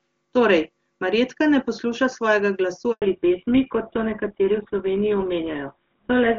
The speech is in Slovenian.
Torej, Marjetka ne posluša svojega glasu ali pesmi, kot to nekateri v Sloveniji omenjajo, so le